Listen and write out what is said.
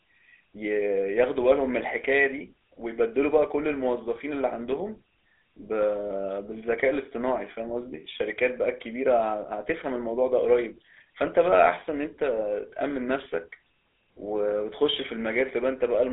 ي- ياخدوا بالهم من الحكاية دي ويبدلوا بقى كل الموظفين اللي عندهم ب... بالذكاء الاصطناعي فاهم قصدي الشركات بقى الكبيرة هتفهم الموضوع ده قريب فانت بقى احسن ان انت تأمن نفسك و- وتخش في المجال تبقى انت بقى الم-